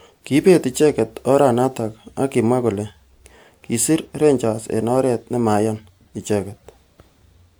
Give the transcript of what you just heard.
Kibet icheket oranatak ak kimwa kole kisir Rangers eng oret nemaiyan. icheket.